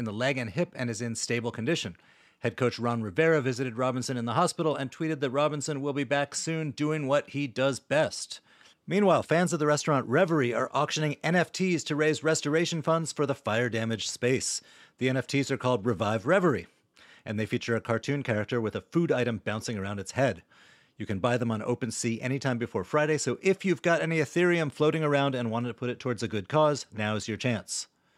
in the leg and hip and is in stable condition. Head coach Ron Rivera visited Robinson in the hospital and tweeted that Robinson will be back soon doing what he does best. Meanwhile, fans of the restaurant Reverie are auctioning NFTs to raise restoration funds for the fire damaged space. The NFTs are called Revive Reverie, and they feature a cartoon character with a food item bouncing around its head. You can buy them on OpenSea anytime before Friday, so if you've got any Ethereum floating around and wanted to put it towards a good cause, now's your chance.